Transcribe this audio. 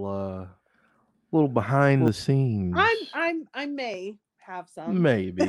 uh little behind the scenes. I'm I'm I may have some. Maybe,